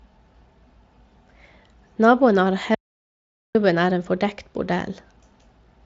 Naboene har klubben er en fordekt bordell.